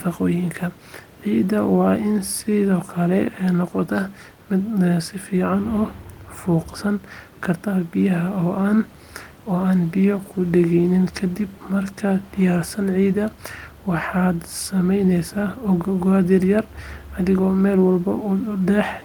nafaqooyinka. Ciidda waa in sidoo kale noqotaa mid si fiican u fuuqsan karta biyaha oo aan biyo ku dhegaynin. Kadib markaad diyaarsato ciidda, waxaad samaysaa godad yaryar, adigoo meel walba u dhex